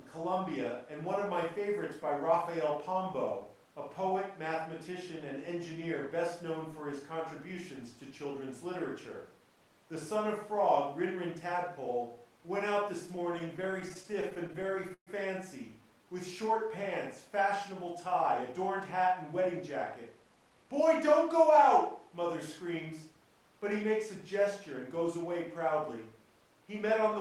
Colombia and one of my favorites by Rafael Pombo, a poet, mathematician, and engineer best known for his contributions to children's literature. The son of Frog, Rinrin Tadpole, went out this morning very stiff and very fancy, with short pants, fashionable tie, adorned hat, and wedding jacket. Boy, don't go out! Mother screams but he makes a gesture and goes away proudly. He met on the